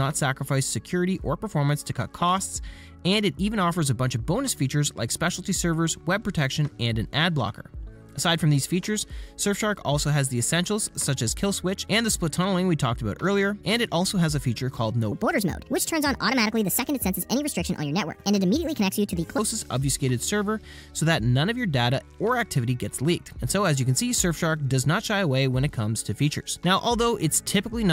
not sacrifice security or performance to cut costs, and it even offers a bunch of bonus features like specialty servers, web protection, and an ad blocker. Aside from these features, Surfshark also has the essentials such as kill switch and the split tunneling we talked about earlier, and it also has a feature called no borders mode, which turns on automatically the second it senses any restriction on your network, and it immediately connects you to the closest obfuscated server so that none of your data or activity gets leaked. And so as you can see, Surfshark does not shy away when it comes to features. Now, although it's typically not